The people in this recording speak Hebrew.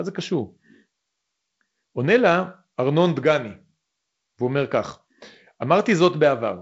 זה קשור? עונה לה ארנון דגני, והוא אומר כך: אמרתי זאת בעבר,